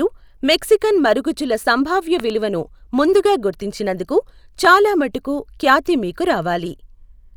Mexican మరుగుజ్జుల సంభావ్య విలువను ముందుగా గుర్తించినందుకు చాలా మటుకు ఖ్యాతి మీకు రావాలి.